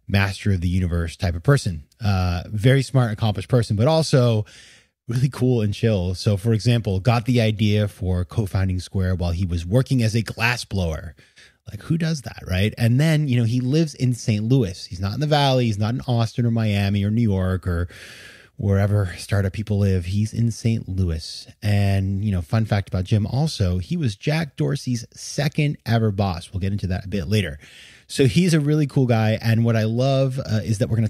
master of the universe type of person. Uh, very smart, accomplished person, but also really cool and chill. So, for example, got the idea for co-founding Square while he was working as a glass blower. Like, who does that, right? And then, you know, he lives in St. Louis. He's not in the Valley. He's not in Austin or Miami or New York or wherever startup people live. He's in St. Louis. And, you know, fun fact about Jim also, he was Jack Dorsey's second ever boss. We'll get into that a bit later. So he's a really cool guy. And what I love uh, is that we're going